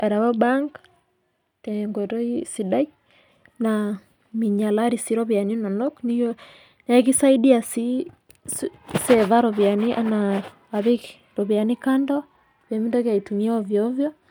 arawaki imbaank te nkoitoi sidai, naa meinyalari sii iropiyiani inonok, naa ekisaidia sii seeva iropiyiani anaa apik iropiyiani kando pemeintoki aitumiya ovyo ovyo